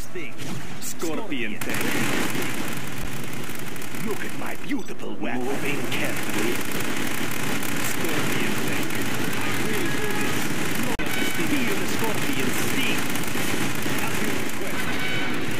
sting. Scorpion, Scorpion. Look at my beautiful weapon. Moving carefully. Scorpion Sting.